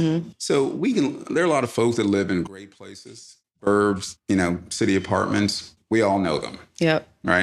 Mm-hmm. So we can, there are a lot of folks that live in great places, burbs, you know, city apartments. We all know them. Yep. Right.